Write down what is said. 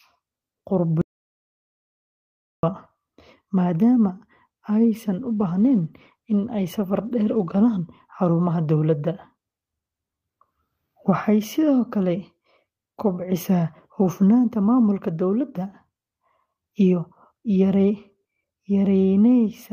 maadaama aysan u baahnayn in ay safar dheer u galaan xarumaha dowladda. eCitizen waxay sidoo kale kobcisaa hufnaanta maamulka dowladda, iyadoo